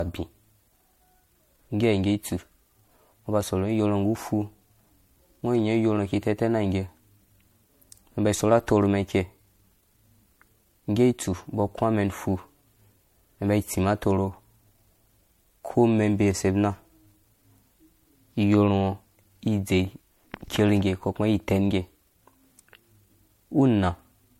abi nggeha ngge tsu ngɔ ba sorhu ngɔ iyɔr ngɔ nggu ufu ngɔ uyaɔ iyɔɔ ngɔ tɛtɛnangge ba sorh atoro mɛn ikei ngge tsu mbɔ kũa mɛn ufumɛn ba tsia tɔrɔ komɛ bee usebina iyɔr iyɔɔ ngɔ idze ker ngge ko kama itɛn ngge unaa